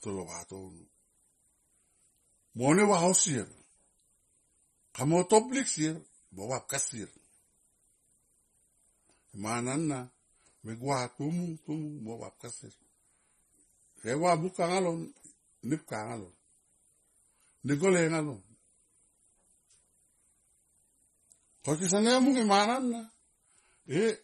tolo vatono. Mo ne va o sier kamo to blik sier mo vapka sier mana na me gua tomung tomung mo vapka sier se va buka nga lon nepka nga lon ne gole nga lon, ko sesene mung e mana na e